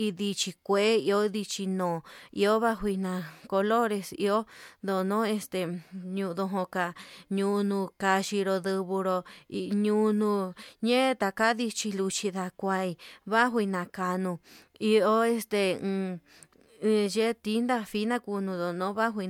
hi ndichi kue iho hi ndichi no'o iho vagina'a colores iho esteñonod joka ñiuu uka'a, xhindo nduburu hi ñunu ñee taka ndichi luchi ndakua bajuu nakanuu hí iho este umm he yee tinta fina kunu ndunubaju